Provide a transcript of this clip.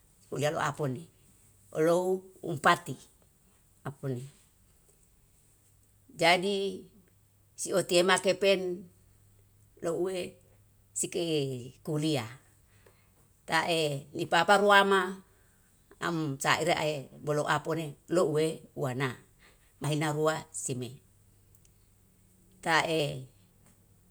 kulia loapone olou umpati apone, jadi si otea ma kepen louwe sike kulia tae ipapa ruama am saire'ae bolo apone louwe uwana mahina rua sime tae,